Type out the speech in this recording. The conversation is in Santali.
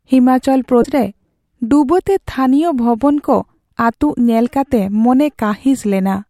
ᱦᱤᱢᱟᱪᱚᱞ ᱯᱨᱚᱫᱮᱥᱨᱮ ᱰᱩᱵᱟᱹᱛᱮ ᱛᱷᱟᱹᱱᱤᱭᱚ ᱵᱷᱚᱵᱚᱱ ᱠᱚ ᱟᱹᱛᱩᱜ ᱧᱮᱞ ᱠᱟᱛᱮ ᱢᱚᱱᱮ ᱠᱟᱹᱦᱤᱥ ᱞᱮᱱᱟ ᱾